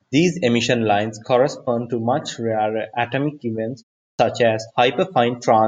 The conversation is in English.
These emission lines correspond to much rarer atomic events such as hyperfine